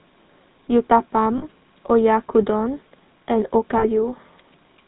Uthapam Oyakodon and Okayu